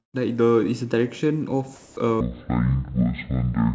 like the is the direction off err flying towards one